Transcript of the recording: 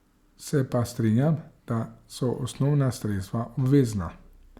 Se pa strinjam, da so osnovna sredstva obvezna.